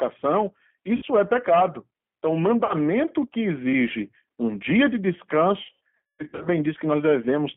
vocação, isso é pecado. Então, o mandamento que exige um dia de descanso, ele também diz que nós devemos